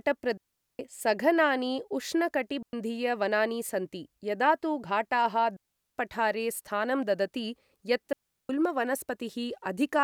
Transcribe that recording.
पूर्वघाटप्रदेशे सघनानि उष्णकटिबंधीयवनानि सन्ति, यदा तु घाटाः दक्कनपठारे स्थानं ददति, यत्र गुल्मवनस्पतिः अधिका